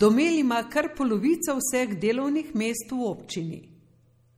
Domel ima kar polovico vseh delovnih mest v občini.